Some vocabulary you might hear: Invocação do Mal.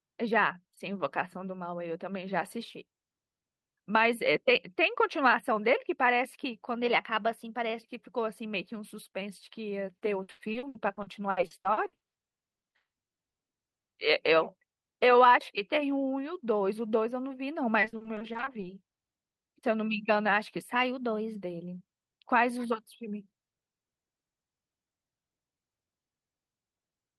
já, sim, Invocação do Mal eu também já assisti. Mas é, tem, tem continuação dele que parece que quando ele acaba assim, parece que ficou assim meio que um suspense de que ia ter outro filme para continuar a história. E- Eu, eu acho que tem o um e o dois. O dois eu não vi não, mas um eu já vi. Se eu não me engano, eu acho que saiu o dois dele. Quais os outros filmes?